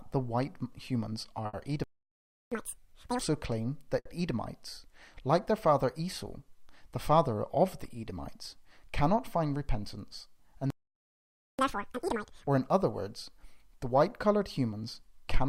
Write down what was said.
the white humans are Edomites. They also claim that Edomites, like their father Esau, the father of the Edomites, cannot find repentance and therefore an Edomite, or in other words, the white colored humans cannot